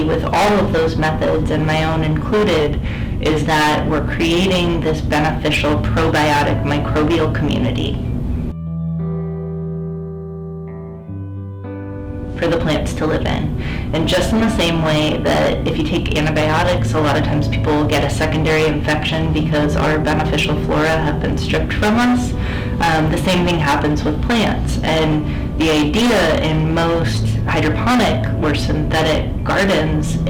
with all of those methods, and my own included, is that we're creating this beneficial probiotic microbial community. for the plants to live in. And just in the same way that if you take antibiotics, a lot of times people get a secondary infection because our beneficial flora have been stripped from us. Um, the same thing happens with plants. And the idea in most hydroponic or synthetic gardens